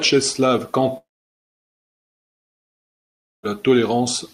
Viatcheslav Kantor la tolérance